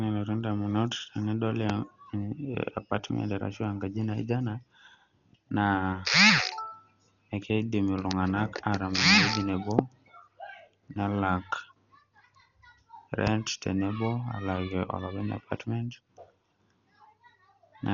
nalotu ndamunot ainei tenadol enkaji naijio ena naa keidim iltunganak aatamany ewueji nebo nelak rent tenebo alaaki olopeny enkaji.